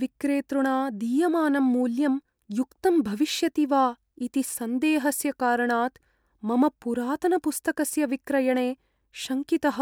पुस्तकविक्रेतृणा दीयमानं मूल्यं युक्तं भविष्यति वा इति सन्देहस्य कारणात् मम पुरातनपुस्तकस्य विक्रयणे शङ्कितः